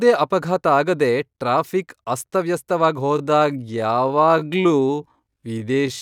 ಅಪಘಾತ ಆಗದೆ ಟ್ರಾಫಿಕ್ ಅಸ್ತವ್ಯಸ್ತವಾಗ್ ಹೋದಾಗ್ ಯಾವಾಗ್ಲೂ